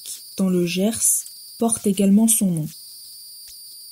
dans le Gers porte également son nom.